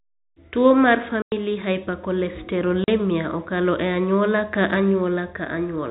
Tuwo mar family hypercholesterolemia okalo e anyuola ka anyuola ka anyuola.